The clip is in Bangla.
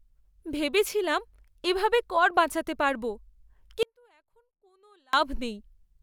ভেবেছিলাম এভাবে কর বাঁচাতে পারবো, লাভ নেই।